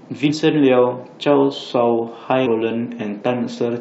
Vincent Leow Chow Sau Hai Roland and Tan Ser